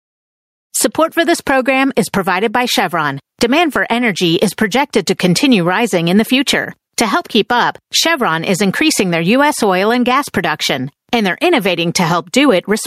Support for this program is provided by Chevron. Demand for energy is projected to continue rising in the future. To help keep up, Chevron is increasing their U.S. oil and gas production, and they're innovating to help do it